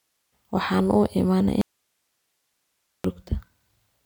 Waxan uu iimane murugta.